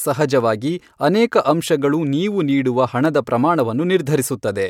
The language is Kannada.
ಸಹಜವಾಗಿ, ಅನೇಕ ಅಂಶಗಳು ನೀವು ನೀಡುವ ಹಣದ ಪ್ರಮಾಣವನ್ನು ನಿರ್ಧರಿಸುತ್ತದೆ.